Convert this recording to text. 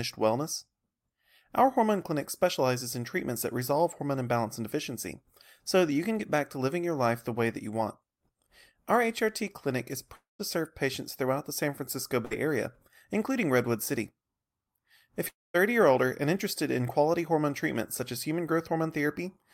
wellness? Our hormone clinic specializes in treatments that resolve hormone imbalance and deficiency so that you can get back to living your life the way that you want. Our HRT clinic is proud to serve patients throughout the San Francisco Bay Area, including Redwood City. If 30 or older and interested in quality hormone treatment such as human growth hormone therapy,